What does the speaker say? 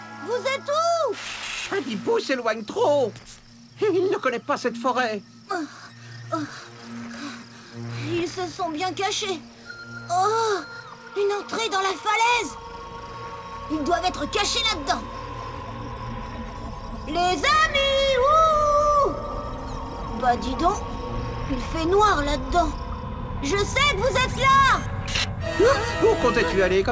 Vous êtes où Un s'éloigne trop Il ne connaît pas cette forêt oh, oh. Ils se sont bien cachés Oh Une entrée dans la falaise Ils doivent être cachés là-dedans Les amis ouh Bah dis donc, il fait noir là-dedans Je sais que vous êtes là où comptais-tu aller comme